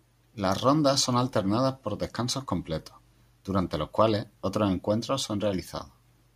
Las rondas son alternadas por descansos completos; durante los cuales, otros encuentros son realizados.